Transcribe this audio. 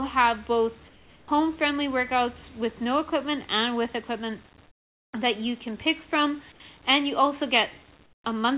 have both home friendly workouts with no equipment and with equipment that you can pick from. And you also get a monthly